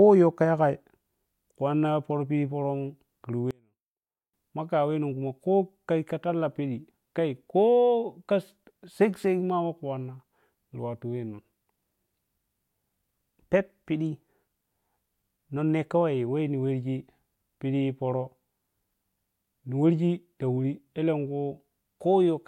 yoh kha yagai wanna pərə piɗi pərəmun khri wenoh khu ma kha wenoh kuma kho khai kha talla piɗi khai ko khu wanna khi wattu weh ma phep piɗi nonne karai ni warji piɗi pərə ni warji da wuri